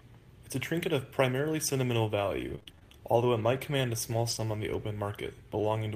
It's a trinket of primarily sentimental value, although it might command a small sum on the open market, belonging to